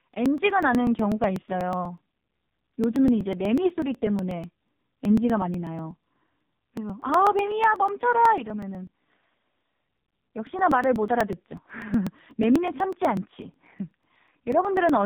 NG가 나는 경우가 있어요. 요즘은 이제 매미 소리 때문에 NG가 많이 나요. 그래서, 아, 매미야, 멈춰라! 이러면은, 역시나 말을 못 알아듣죠. 매미네 참지 않지. 여러분들은